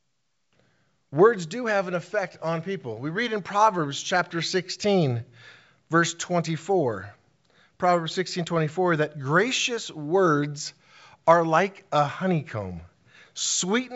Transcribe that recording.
Words do have an effect on people. We read in Proverbs chapter 16, verse 24. Proverbs 16, 24, that gracious words are like a honeycomb, sweetness